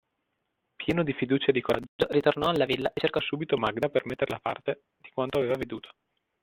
Pieno di fiducia e di coraggio, ritornò alla villa e cercò subito Magda per metterla a parte di quanto aveva veduto.